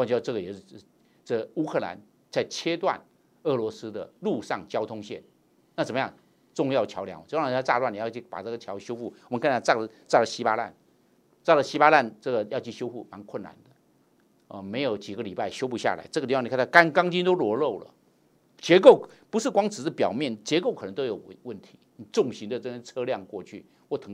句话说，这个也是这乌克兰在切断俄罗斯的陆上交通线。那怎么样？重要桥梁，就让人家炸乱，你要去把这个桥修复。我们看才炸了，炸了稀巴烂，炸了稀巴烂，这个要去修复，蛮困难的。哦，没有几个礼拜修不下来。这个地方，你看它钢钢筋都裸露了，结构不是光只是表面，结构可能都有问问题。重型的这些车辆过去或坦